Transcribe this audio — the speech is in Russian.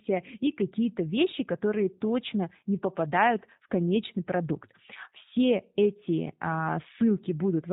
и какие-то вещи, которые точно не попадают в конечный продукт. Все эти а, ссылки будут в